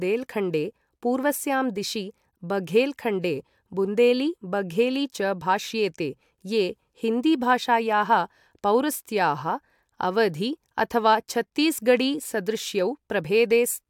बुन्देलखण्डे, पूर्वस्यां दिशि च बघेलखण्डे, बुन्देली, बघेली च भाष्येते ये हिन्दीभाषायाः पौरस्त्याः, अवधी अथवा छत्तीसगढी सदृश्यौ प्रभेदे